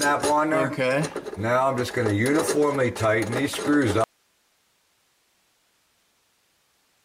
snap on there? Okay. Now I'm just going to uniformly tighten these screws up.